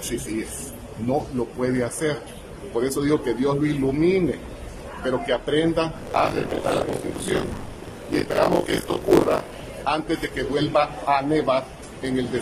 formar CICIES no lo puede hacer. Por eso digo que Dios lo ilumine, pero que aprenda a respetar la Constitución. Y esperamos que esto ocurra antes de que vuelva a nevar en el